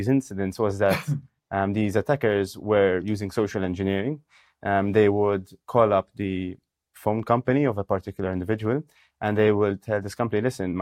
incidents was that um, these attackers were using social engineering. Um, they would call up the phone company of a particular individual, and they will tell this company, "Listen, my